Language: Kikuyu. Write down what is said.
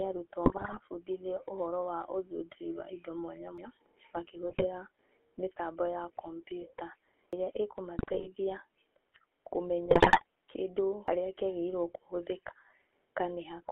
arutwo marabundithio ũhoro wa ũthundũri wa indo mwanya mwanya makĩhũthĩra mĩtambo ya kompyuta ĩrĩa ĩkũmateithia kũmenya kĩndũ harĩa kĩagĩrĩirwo kũhũthĩka, nĩ ha.